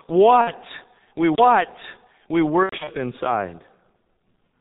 what we worship inside.